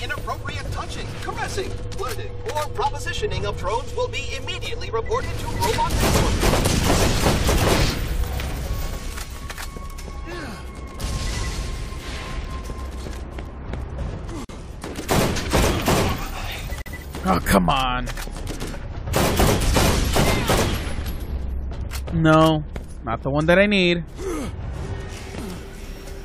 inappropriate touching, caressing, flirting, or propositioning of drones will be immediately reported to robot Oh, come on. No, not the one that I need.